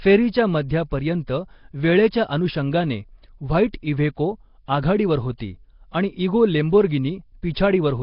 फेरीच्या मध्यापर्यंत वेळेच्या अनुषंगाने व्हाईट इव्हेको आघाडीवर होती आणि इगो लेम्बोर्गिनी पिछाडीवर